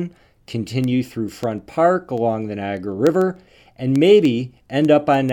continue through Front Park along the Niagara River, and maybe end up on